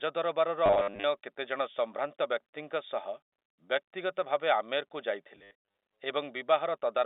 ରାଜଦରବାରର ଅନ୍ୟ କେତେଜଣ ସମ୍ଭ୍ରାନ୍ତ ବ୍ୟକ୍ତିଙ୍କ ସହ ବ୍ୟକ୍ତିଗତ ଭାବେ ଆମେର୍‌କୁ ଯାଇଥିଲେ ଏବଂ ବିବାହର